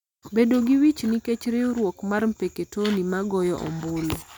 bedo gi wich nikech riwruok mar Mpeketoni ma goyo ombulu.